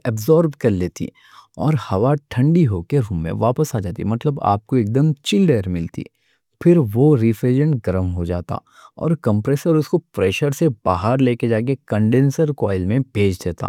ابزورب کر لیتی۔ اور ہوا ٹھنڈی ہو کے روم میں واپس آ جاتی، مطلب آپ کو ایک دم چِلڈ ایئر ملتی۔ پھر وہ ریفریجرنٹ گرم ہو جاتا اور کمپریسر اُس کو پریشر سے باہر لے کے جا کے کنڈینسر کوئل میں بھیج دیتا